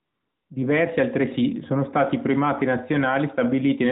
Diversi altresì sono stati i primati nazionali stabiliti nel